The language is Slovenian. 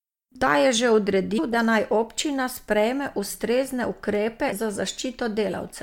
Ta je že odredil, da naj občina sprejme ustrezne ukrepe za zaščito delavcev.